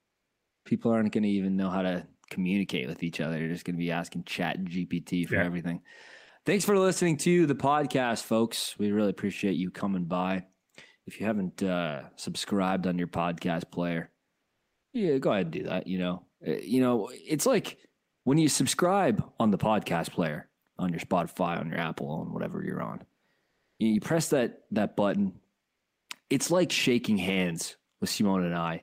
people aren't going to even know how to communicate with each other. They're just going to be asking Chat GPT for yeah. everything. Thanks for listening to the podcast, folks. We really appreciate you coming by. If you haven't uh, subscribed on your podcast player, yeah, go ahead and do that. You know, uh, you know, it's like when you subscribe on the podcast player on your Spotify, on your Apple, on whatever you're on you press that that button. It's like shaking hands with Simon and I